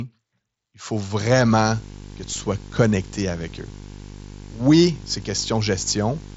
il faut vraiment que tu sois connecté avec eux oui, c'est question gestion,